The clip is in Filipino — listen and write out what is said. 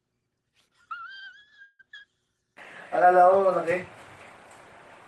Alala ko, laki.